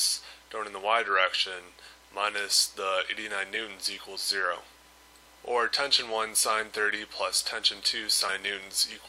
going in the y direction minus the 89 newtons equals 0. Or tension 1 sine 30 plus tension 2 sine 89 newtons